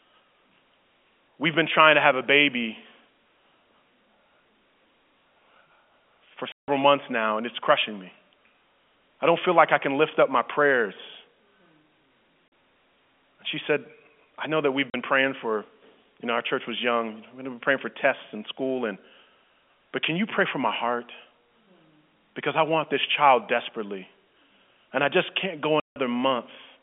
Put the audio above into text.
we've been trying to have a baby for several months now, and it's crushing me. I don't feel like I can lift up my prayers. And she said, I know that we've been praying for, you know, our church was young. We've been praying for tests in school, and but can you pray for my heart? Because I want this child desperately. And I just can't go another month